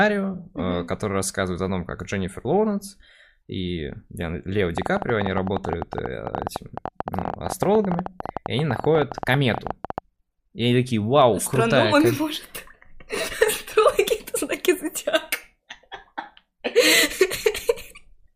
сценарию, mm-hmm. э, который рассказывает о том, как Дженнифер Лоуренс и Лео Ди Каприо, они работают э, этими, ну, астрологами, и они находят комету. И они такие, вау, крутая комета. может. Астрологи — это знаки зодиака.